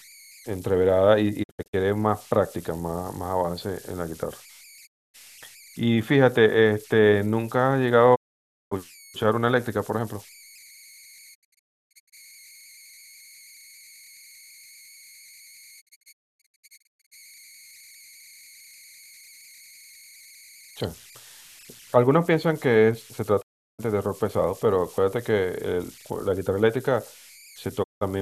entreverada y, y requiere más práctica, más, más avance en la guitarra. Y fíjate, este, ¿nunca has llegado escuchar una eléctrica, por ejemplo? Algunos piensan que es- se trata de rock pesado, pero acuérdate que el- cu- la guitarra eléctrica se toca también